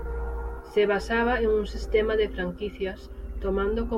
Se basaba en un sistema de franquicias tomando como